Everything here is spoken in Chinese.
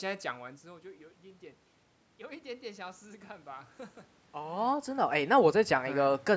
现在讲完之后，就有一点点，有一点点想要试试看吧。哦，真的，哎，那我再讲一个更